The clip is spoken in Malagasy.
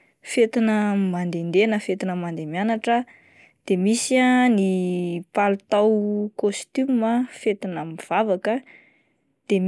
fetina manddendeha na fetina mandeha mianatra, de misy palitao costume fetina mivavaka de